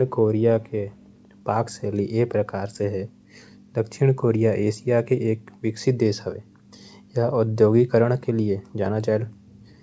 कोरिया के पाक शैली। दक्षिण कोरिया एशिया महाद्वीप के पूर्वी भाग म स्थित एक ठिन देस हे।